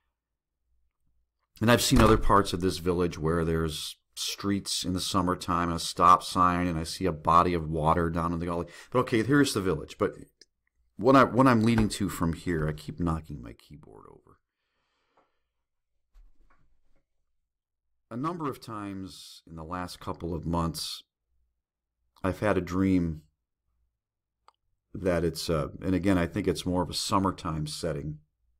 And I've seen other parts of this village where there's streets in the summertime and a stop sign, and I see a body of water down in the gully. But okay, here's the village. But what, I, what I'm leading to from here, I keep knocking my keyboard over. A number of times in the last couple of months, I've had a dream that it's, uh, and again, I think it's more of a summertime setting.